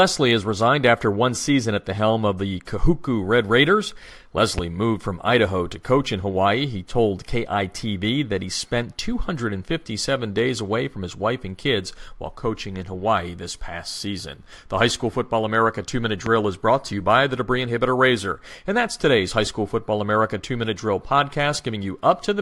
Leslie has resigned after one season at the helm of the Kahuku Red Raiders. Leslie moved from Idaho to coach in Hawaii. He told KITV that he spent 257 days away from his wife and kids while coaching in Hawaii this past season. The High School Football America 2 Minute Drill is brought to you by the Debris Inhibitor Razor. And that's today's High School Football America 2 Minute Drill podcast, giving you up to the